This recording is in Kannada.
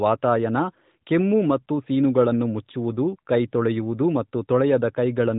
ವಾತಾಯನ, ಕೆಮ್ಮು ಮತ್ತು ಸೀನುಗಳನ್ನು ಮುಚ್ಚುವುದು, ಕೈ ತೊಳೆಯುವುದು ಮತ್ತು ತೊಳೆಯದ ಕೈಗಳನ್ನು